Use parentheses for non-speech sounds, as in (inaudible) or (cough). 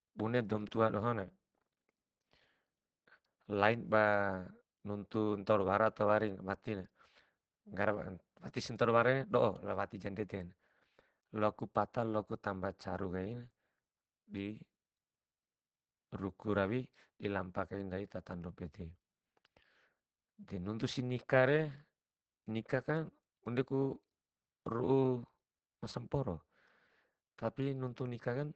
bune daum tua dohona, lain ba nuntu ntaur wara ato wari watire (unintelligible) watisi ntau wara do'o la wati jandede, loaku pata, loaku tamba caru kai di ruku rawi, dilampa kai ndai tatando pede. De nuntusi nikare, nikakan indoku ru'u masamporo tapi nuntu nikakan.